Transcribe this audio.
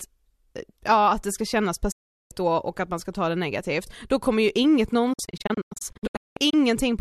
eh, ja, att det ska kännas personligt då och att man ska ta det negativt, då kommer ju inget någonsin kännas. Då Nej. blir ju ingenting